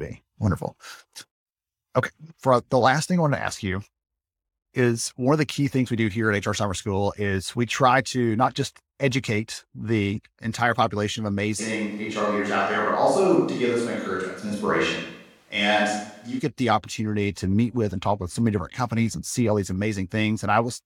be. Wonderful. Okay. For uh, the last thing I want to ask you is one of the key things we do here at HR Summer School is we try to not just educate the entire population of amazing HR leaders out there, but also to give them some encouragement, some inspiration. And you get the opportunity to meet with and talk with so many different companies and see all these amazing things. And I was